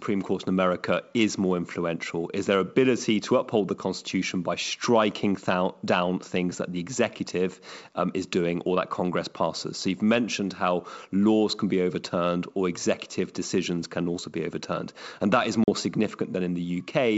Supreme Court in America is more influential is their ability to uphold the Constitution by striking th- down things that the executive um, is doing or that Congress passes. So, you've mentioned how laws can be overturned or executive decisions can also be overturned. And that is more significant than in the UK